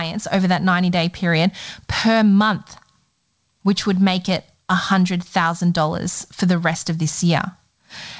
over that 90 day period per month, which would make it $100,000 for the rest of this year.